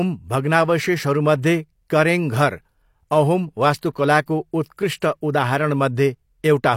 भग्नावशेषहरूमध्ये करेङ घर अहोम वास्तुकलाको उत्कृष्ट उदाहरणमध्ये एउटा